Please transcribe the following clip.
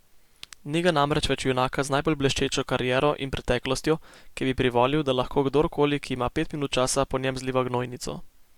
Ni ga namreč več junaka z najbolj bleščečo kariero in preteklostjo, ki bi privolil, da lahko kdorkoli, ki ima pet minut časa, po njem zliva gnojnico.